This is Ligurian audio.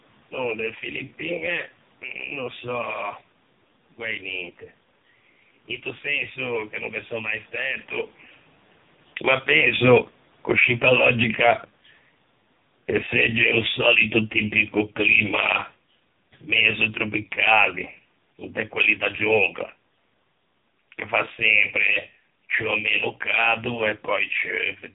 No de Filippiñe no ne sò guæi ninte, into senso che no ghe son mai stæto, ma penso coscì pe lògica che segge o sòlito tipico climma mezo tropicale, de quelli da jungla, che fa sempre ciù ò meno cado e pöi ceuve